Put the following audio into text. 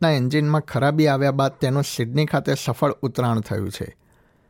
એન્જિનમાં ખરાબી આવ્યા બાદ તેનું સિડની ખાતે સફળ ઉતરાણ થયું છે